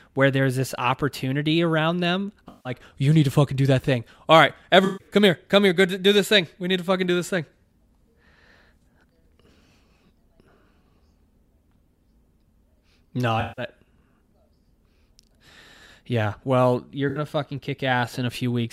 where there's this opportunity around them, like, you need to fucking do that thing. All right, everybody, come here, come here, go do this thing. We need to fucking do this thing. No, I it. Yeah. Well, you're gonna fucking kick ass in a few weeks